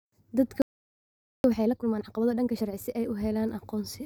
Dadku waxay la kulmaan caqabado dhanka sharciga ah si ay u helaan aqoonsi.